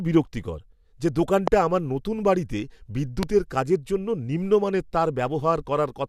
বিরক্তিকর যে দোকানটা আমার নতুন বাড়িতে বিদ্যুতের কাজের জন্য নিম্নমানের তার ব্যবহার করার কথা